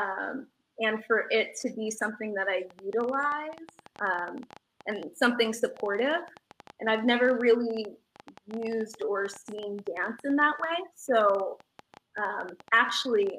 um, and for it to be something that I utilize um, and something supportive. And I've never really used or seen dance in that way. So um, actually,